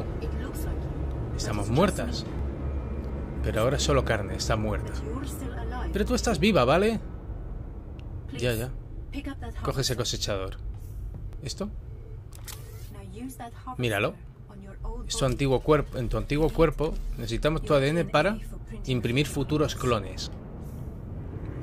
Estamos muertas. Pero ahora solo carne, está muerta. Pero tú estás viva, ¿vale? Ya, ya. Coge ese cosechador. ¿Esto? Míralo. antiguo cuerpo, en tu antiguo cuerpo necesitamos tu ADN para imprimir futuros clones.